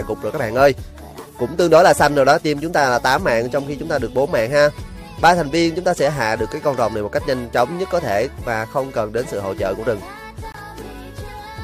cục rồi các bạn ơi. Cũng tương đối là xanh rồi đó, team chúng ta là 8 mạng trong khi chúng ta được 4 mạng ha. Ba thành viên chúng ta sẽ hạ được cái con rồng này một cách nhanh chóng nhất có thể và không cần đến sự hỗ trợ của rừng.